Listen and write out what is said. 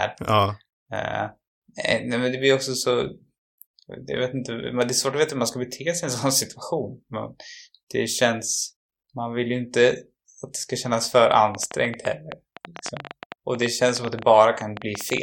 Ja. Eh, eh. Nej, men det blir också så jag vet inte, men det är svårt att veta hur man ska bete sig i en sån situation. Men det känns, man vill ju inte att det ska kännas för ansträngt heller. Liksom. Och det känns som att det bara kan bli fel.